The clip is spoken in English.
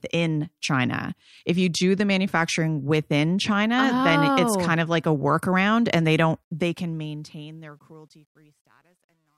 within China. If you do the manufacturing within China, oh. then it's oh. kind of like a workaround and they don't they can maintain their cruelty-free status and